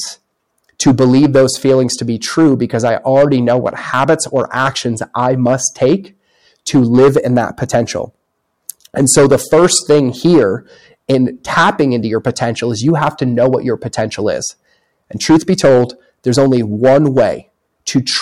to believe those feelings to be true because I already know what habits or actions I must take to live in that potential. And so the first thing here in tapping into your potential is you have to know what your potential is. And truth be told, there's only one way to